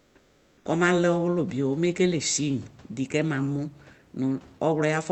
kɔmalɛ ɔwʋlʋ bio ɔmekele siny dɩ kemamʋ nʋ ɔwlɔɛ